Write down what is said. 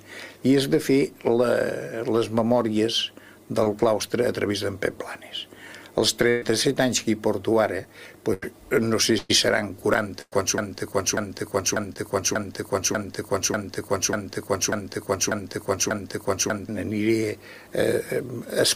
i és de fer la, les memòries del claustre a través d'en Pep Planes. Els 37 anys que hi porto ara, doncs, no sé si seran 40 quan aniré eh,